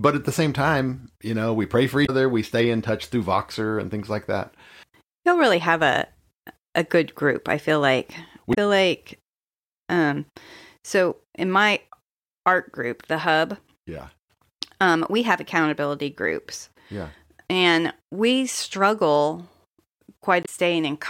but at the same time, you know, we pray for other. We stay in touch through Voxer and things like that. You'll really have a a good group. I feel like we feel like um, so in my art group, the hub, yeah, um, we have accountability groups. Yeah, and we struggle quite staying in